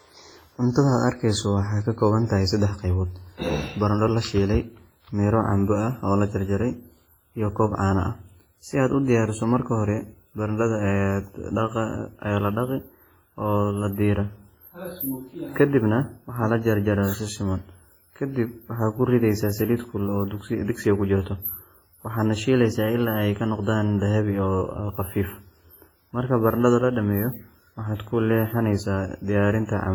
Cuntadan aad arkeyso waxay ka kooban tahay saddex qeybood: baradho la shiilay, miro camba ah oo la jarjaray, iyo koob caano ah. Si aad u diyaariso, marka hore baradhada ayaa la dhaqaa oo la diiraa, kadibna waxaa la jarjarayaa si siman. Kadib waxaad ku ridaysaa saliid kulul oo digsiga ku jirta, waxaadna shiilaysaa ilaa ay ka noqdaan dahabi ah oo khafiif ah. Marka baradhada la dhammeeyo, waxaad u leexanaysaa diyaarinta